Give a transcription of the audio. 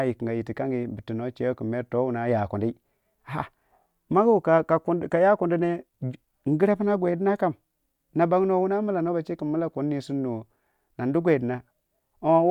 yi kinga yirtikangi tu na chewei kin towunna ya kundi a'a mangu ka yakundi ne ngijra piinna gwidina kam na bannu wei wunua milla na bache kin milla kunni surnuwoo nadugwidinna hoo